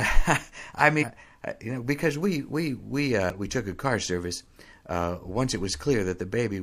I mean, uh, uh, you know because we we we uh, we took a car service uh, once it was clear that the baby